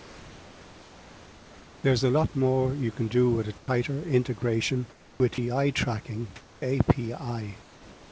There's a lot more you can do with a tighter integration with the eye tracking API.